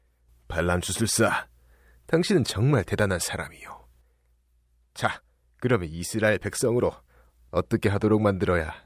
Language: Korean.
발람 주술사, 당신은 정말 대단한 사람이요. 자, 그러면 이스라엘 백성으로 어떻게 하도록 만들어야